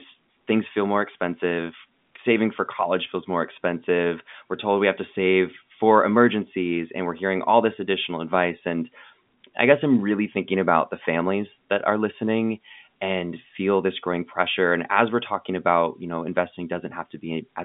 things feel more expensive saving for college feels more expensive we're told we have to save for emergencies and we're hearing all this additional advice and i guess i'm really thinking about the families that are listening and feel this growing pressure. And as we're talking about, you know, investing doesn't have to be as